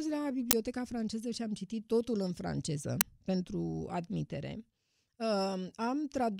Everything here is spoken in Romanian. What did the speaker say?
la biblioteca franceză și am citit totul în franceză pentru admitere. Uh, am tradus